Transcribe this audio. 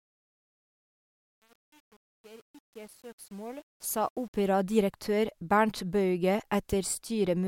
Jeg utelukker ikke søksmål, sa operadirektør Bernt Bauge etter styremøtet